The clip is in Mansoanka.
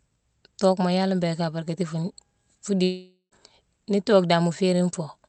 Ntocma iale kgbege aberkiti nfun fu ndicma ne ntok dan mo ferin fo